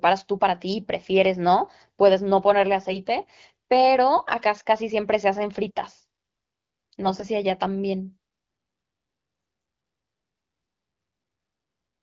preparas tú para ti y prefieres, ¿no? Puedes no ponerle aceite, pero acá casi siempre se hacen fritas. No sé si allá también.